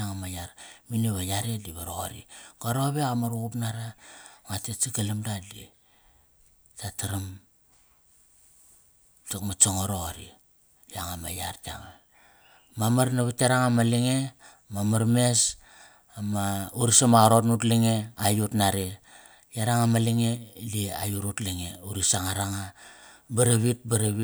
yanga ma yar. Mani va yare diva roqori Go rowek ama ruqup nara, ngua tet sagalamda di ta taram, takmat sango roqori. Yanga ma yar yanga Mamar navat yaranga ma lange, mamar mes. Ama uri sam ma qarot na ut lange, aiyut nare. Yaranga ma lange di aiyut ut lange. Uri sangar anga, ba ravit ba ravit,